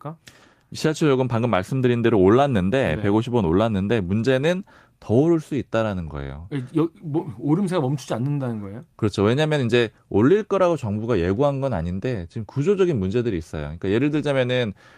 지하철 요금 방금 말씀드린 대로 올랐는데 네. 150원 올랐는데 문제는 더 오를 수 있다라는 거예요. 예, 여, 뭐, 오름세가 멈추지 않는다는 거예요? 그렇죠. 왜냐하면 이제 올릴 거라고 정부가 예고한 건 아닌데 지금 구조적인 문제들이 있어요. 그러니까 예를 들자면은